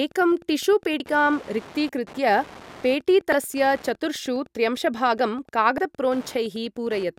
एकं टिश्यू पेटिकां रिक्तीकृत्य पेटीतलस्य चतुर्षु त्र्यंशभागं कागदप्रोञ्छैः पूरयतु।